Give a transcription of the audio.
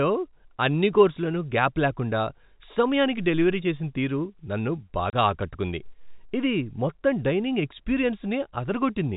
అన్ని కోర్స్లను గ్యాప్ లేకుండా, సమయానికి డెలివరీ చేసిన తీరు నన్ను బాగా ఆకట్టుకుంది, ఇది మొత్తం డైనింగ్ ఎక్స్పీరియన్స్నే అదరగొట్టింది.